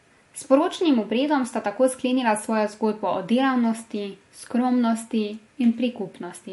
S poročnim obredom sta tako sklenila svojo zgodbo o delavnosti, skromnosti in prikupnosti.